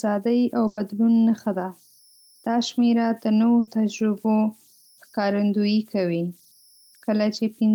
ازادۍ او بدلون نښه ده. دا شمېره د نوو تجربو ښکارندويي کوي. کله چې ۵